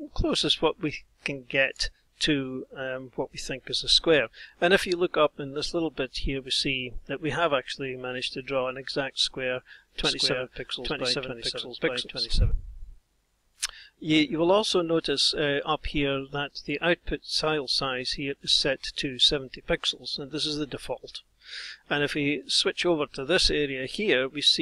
close as what we can get to um, what we think is a square. And if you look up in this little bit here, we see that we have actually managed to draw an exact square 27 pixels by 27 pixels. You, you will also notice uh, up here that the output tile size here is set to 70 pixels, and this is the default. And if we switch over to this area here, we